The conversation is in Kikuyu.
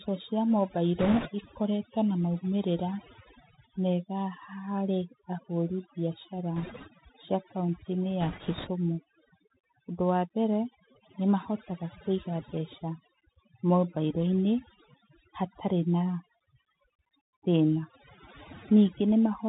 cia mobairo cikoretwo na maimĩrĩra mega harĩ ahũri a biacara cia Kaũntĩ-inĩ ya Kisumu, ũndũ wa mbere nĩ mahotaga kũiga mbeca mobairo-inĩ hatarĩ na thĩna. Ningĩ nĩ